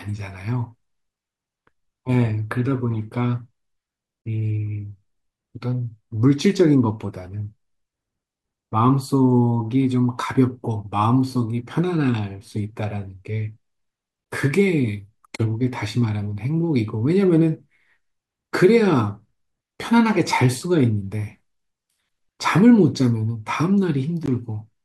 아니잖아요. 네, 그러다 보니까 이 어떤 물질적인 것보다는 마음속이 좀 가볍고 마음속이 편안할 수 있다라는 게 그게 결국에 다시 말하면 행복이고, 왜냐면은 그래야 편안하게 잘 수가 있는데, 잠을 못 자면은 다음날이 힘들고,